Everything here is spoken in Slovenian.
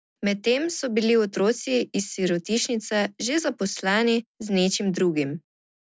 Medtem so bili otroci iz sirotišnice že zaposleni z nečim drugim.